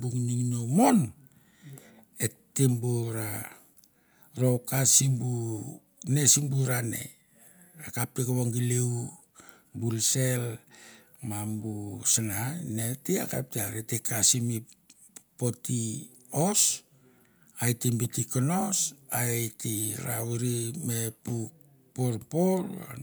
bu nginonginou mon et te bu ra rou ka simbu ne simbu ra ne, akapte kovo geleu bulsel ma bu sana, ne teakkapte are te ka simi forty hose a ete bet i konos a ete ra vore me puk porpor,